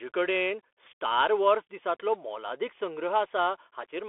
कडेन Star Wars दिसांतलो मोलादीक संग्रह आसा हाचेर